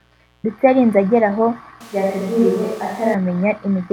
ndetse yarinze agera aho byategururiwe ataramenya